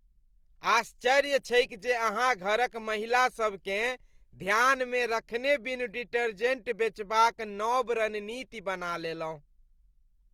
आश्चर्य छैक जे अहाँ घरक महिलासबकेँ ध्यानमे रखने बिनु डिटर्जेंट बेचबाक नब रणनीति बना लेलहुँ।